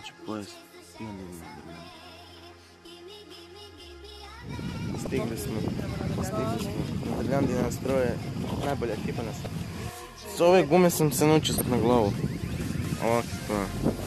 noć, znači, pojest, ja ne mogu Stigli smo, stigli smo. Drljandi nas troje, najbolja ekipa na S ove gume sam se naučio na glavu. Ovako, pa.